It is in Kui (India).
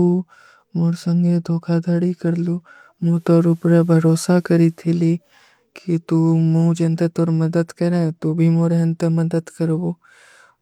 ମୁର ସଂଗେ ଧୋଖାଧାରୀ କର ଲୂ। ମୁର ତୋର ଉପରେ ବହରୋସା କରୀ ଥୀ ଲୀ କି ତୂ ମୁଝେଂଦେ ତୋର ମଦଦ କରେଂ, ତୂ ଭୀ ମୁରେଂଦେ ମଦଦ କରୋ।